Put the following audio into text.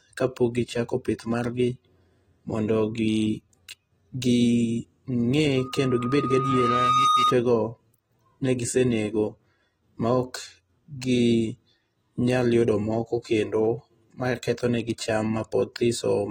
kapok gichako pith margi mondo mi ginge kendo gibed gi adiera ni kutego ne gisenego maok ginyal yudo moko kendo mawang ketho negi cham mapod thiso